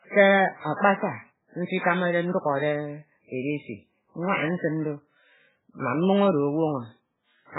ke akpasa nsikamamde ndukhore edesi, nwanha nsin atọ mbak mmoñ oro onwọnọ.